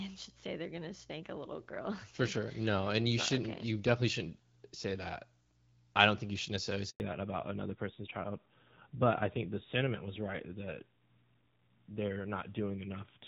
should say they're gonna snake a little girl. for sure, no, and you so, shouldn't. Okay. You definitely shouldn't say that. I don't think you should necessarily say that about another person's child, but I think the sentiment was right that they're not doing enough